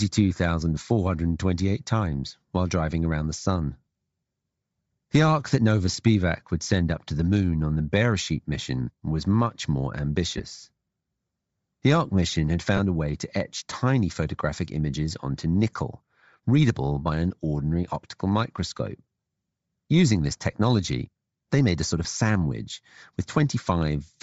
32,428 times while driving around the sun. The arc that Nova Spivack would send up to the moon on the Beresheet mission was much more ambitious. The ARC mission had found a way to etch tiny photographic images onto nickel, readable by an ordinary optical microscope. Using this technology, they made a sort of sandwich with 25